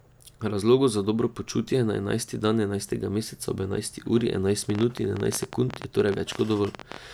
Razlogov za dobro počutje na enajsti dan enajstega meseca ob enajsti uri, enajst minut in enajst sekund je torej več kot dovolj.